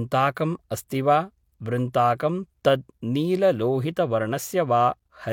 वृन्ताकम् अस्ति वा, वृन्ताकं तद् नीललोहितवर्णस्य वा